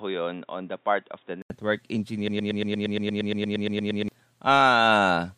yon on the part of the network engineer uh,